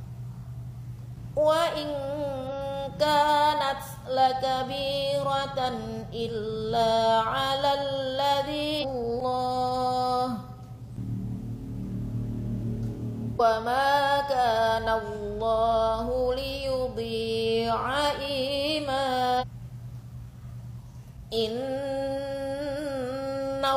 وإن كانت لكبيرة إلا على الذين الله وما كان الله ليضيع إيمانكم إن